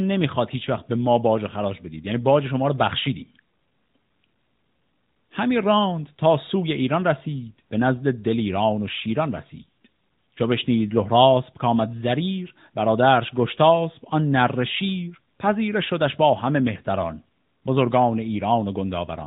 نمیخواد هیچ وقت به ما باج و خراج بدید یعنی باج شما رو بخشیدیم همی راند تا سوی ایران رسید به نزد دلیران و شیران رسید چو بشنید لهراسب کامد زریر برادرش گشتاسب آن نر شیر پذیرش شدش با همه مهتران بزرگان ایران و گنداوران